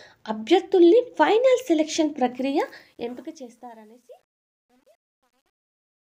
అభ్యర్థుల్ని final selection ప్రక్రియ ఎంపిక చేస్తారనేసి అంటే ఫైనల్ సెలెక్షన్లో